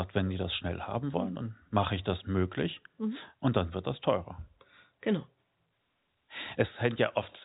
sagt, wenn die das schnell haben wollen, dann mache ich das möglich mhm. und dann wird das teurer. Genau. Es hängt ja oft